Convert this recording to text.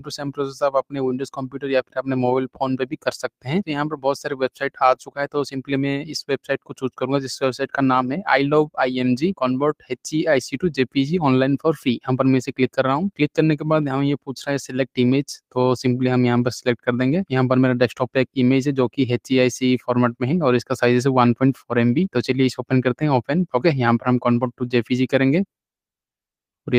to same process आप अपने Windows computer या फिर अपने मोबाइल फ़ोन पे भी कर सकते हैं तो यहाँ पर बहुत सारे वेबसाइट आ चुका है तो सिंपली मैं इस वेबसाइट को चूज करूंगा जिस वेबसाइट का नाम है I love I M G convert H E I C to JPG online for free यहाँ पर मैं इसे क्लिक कर रहा हूँ क्लिक करने के बाद यहाँ ये पूछ रहा है सिलेक्ट इमेज तो सिंपली हम यहाँ पर सिलेक्ट कर देंगे यहाँ पर मेरा डेस्कटॉप पे एक इमेज है जो की H E I C format में है और इसका साइज है one point four M B तो चलिए इसे ओपन करते हैं ओपन ओके यहाँ पर हम कॉन्वर्ट टू जेपीजी करेंगे और ये